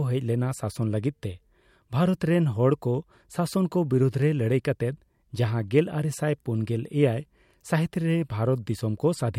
ᱦᱮᱡᱞᱮᱱᱟ ᱥᱟᱥᱚᱱ ᱞᱟᱹᱜᱤᱫ ᱛᱮ ᱵᱷᱟᱨᱚᱛ ᱨᱮᱱ ᱦᱚᱲᱠᱚ ᱥᱟᱥᱚᱱ ᱠᱚ ᱵᱤᱨᱩᱫ ᱨᱮ ᱞᱟᱹᱲᱦᱟᱹᱭ ᱠᱟᱛᱮᱫ ᱡᱟᱦᱟᱸ ᱜᱮᱞᱟᱨᱮᱥᱟᱭ ᱯᱩᱱᱜᱮᱞ ᱮᱭᱟᱭ ᱥᱟᱦᱤᱛᱨᱮ ᱵᱷᱟᱨᱚᱛ ᱫᱤᱥᱚᱢ ᱠᱚ ᱥᱟᱹᱫᱷᱤᱱ